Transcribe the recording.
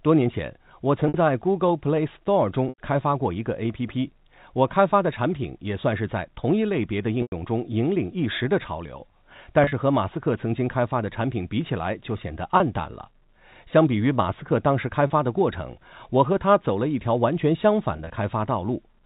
多年前，我曾在 Google Play Store 中开发过一个 A P P，我开发的产品也算是在同一类别的应用中引领一时的潮流。但是和马斯克曾经开发的产品比起来，就显得暗淡了。相比于马斯克当时开发的过程，我和他走了一条完全相反的开发道路。